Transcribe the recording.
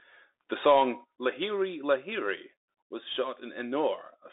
The song "Lahiri Lahiri" was shot in Ennore, a